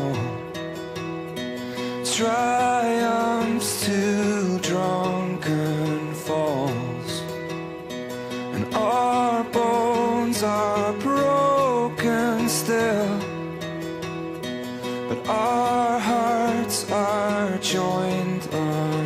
Triumphs to drunken falls And our bones are broken still but our hearts are joined